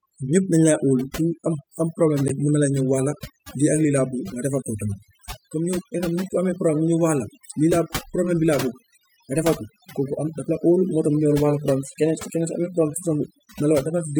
ñëpp dañ lay óolu ku am am problème rek mun na la ñëw wax la, lii ak lii laa buggu nga defal kooku tamit. Comme yow nit ku amee problème mu ñëw wax la ko, lii laa, problème bii laa buggu nga defal ko, kooku am daf la óolu moo tax mu ñëw rek wax la problème, su keneen su keneen su amee problème façon boobu na la wax defal si